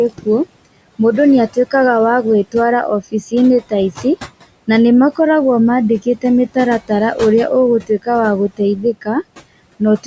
gĩkuũ, mũndũ nĩ atuĩkaga wa gwĩtwara obici-inĩ ta ici. Na nĩ makoragwo mandĩkĩte mĩtaratara ũrĩa ũgũtuĩka wa gũteithĩka, na